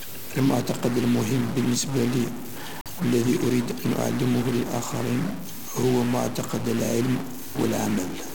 المعتقد المهم بالنسبة لي و الذي اريد أن أعلمه للآخرين هو معنقد العلم و العمل.